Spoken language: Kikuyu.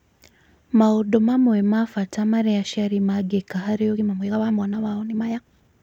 Maũndũ mamwe ma bata marĩa aciari mangĩka harĩ ũgima mwega wa mwana wao nĩ maya: